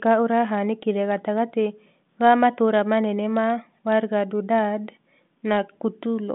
urahanĩkire gatagatĩ ga matũra manene ma wargadadud na kutulo